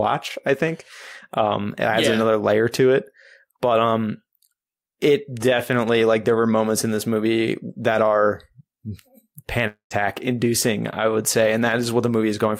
watch. I think um, it adds yeah. another layer to it. But um, it definitely like there were moments in this movie that are panic attack inducing, I would say, and that is what the movie is going